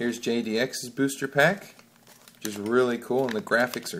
Here's JDX's booster pack, which is really cool, and the graphics